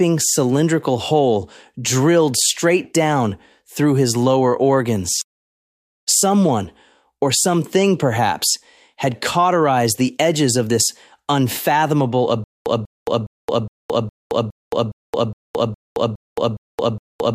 cylindrical hole drilled straight down through his lower organs. Someone, or something perhaps, had cauterized the edges of this unfathomable